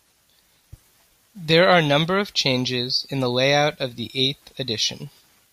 There are number of changes in the layout of the eighth edition.